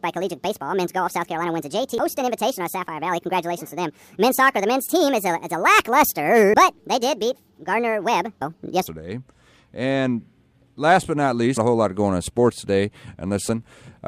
by collegiate baseball. Men's golf, South Carolina wins a JT Poston invitation on Sapphire Valley. Congratulations yeah. to them. Men's soccer, the men's team is a, is a lackluster but they did beat Gardner Webb zero yesterday, and last but not least, a whole lot going on in sports today, unless something.